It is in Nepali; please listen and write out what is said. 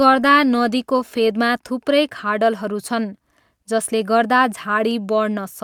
गर्दा नदीको फेदमा थुप्रै खाडलहरू छन् जसले गर्दा झाडी बढ्न